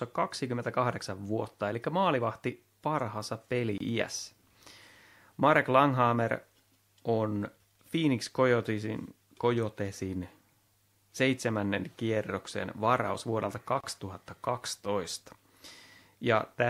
28 vuotta, eli maalivahti parhaassa peli-iässä. Marek Langhammer on Phoenix Coyotesin, Coyotesin seitsemännen kierroksen varaus vuodelta 2012. Ja